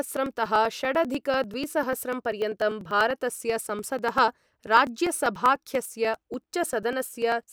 तः षडधिक द्विसहस्रं पर्यन्तं भारतस्य संसदः राज्यसभाख्यस्य उच्चसदनस्य